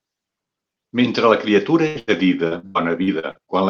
Mentre la criatura és a dida, bona vida; quan